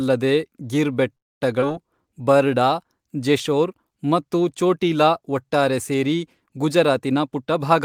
ಇದಲ್ಲದೆ ಗಿರ್ ಬೆಟ್ಟಗಳು, ಬರ್ಡಾ, ಜೆಶೋರ್ ಮತ್ತು ಚೋಟೀಲಾ ಒಟ್ಟಾರೆ ಸೇರಿ ಗುಜರಾತಿನ ಪುಟ್ಟಭಾಗವಾಗಿವೆ.